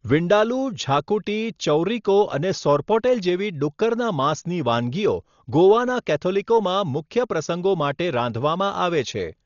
વિન્દાલૂ, ઝાકુટી, ચૌરિકો અને સોરપોટેલ જેવી ડુક્કરના માંસની વાનગીઓ ગોવાના કેથોલિકોમાં મુખ્ય પ્રસંગો માટે રાંધવામાં આવે છે.